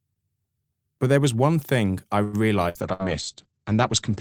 But there was one thing I realised that I missed, and that was